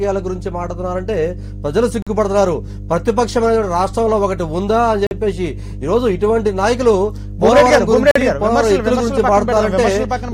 గురించి మాట్లాడుతున్నారంటే ప్రజలు సిగ్గుపడుతున్నారు ప్రతిపక్షమైన రాష్ట్రంలో ఒకటి ఉందా అని చెప్పేసి ఈరోజు ఇటువంటి నాయకులు గురించి మాట్లాడుతారంటే